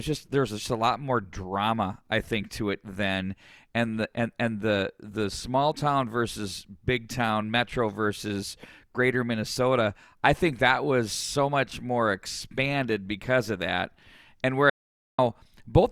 just there's just a lot more drama I think to it then, and the and and the the small town versus big town, metro versus greater Minnesota. I think that was so much more expanded because of that, and whereas now both